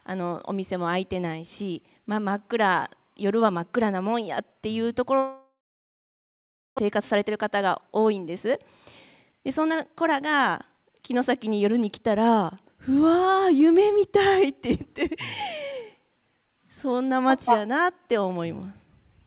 あのお店も開いてないし、まあ、真っ暗夜は真っ暗なもんやっていうとこ生活されてる方が多いんです。でそんな子らが城崎に夜に来たら「うわー夢みたい!」って言ってそんな街やなって思います。